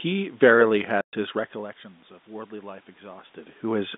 He verily has his recollections of worldly life exhausted, who is